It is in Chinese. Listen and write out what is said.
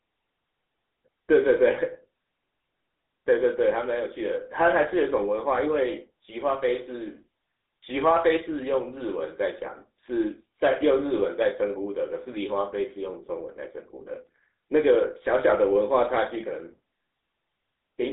对对对对对对，还蛮有趣的。它还是有一种文化，因为菊花飞是菊花飞是用日文在讲，是在用日文在称呼的，可是梨花飞是用中文在称呼的。那个小小的文化差距，可能平